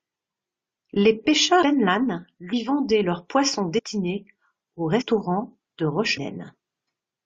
Les pêcheurs Pen Lan lui vendaient leur poisson destiné au restaurant de Rochevilaine.